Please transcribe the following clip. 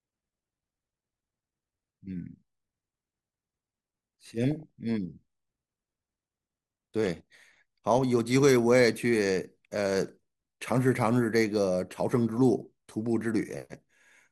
嗯，行，嗯，对，好，有机会我也去呃尝试尝试这个朝圣之路徒步之旅。